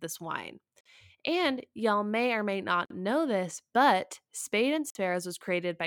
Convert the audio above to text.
this wine. And y'all may or may not know this, but Spade and Sparrows was created by